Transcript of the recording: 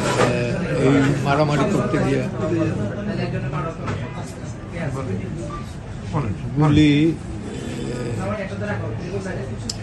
এই মারামারি করতে গিয়া গুলি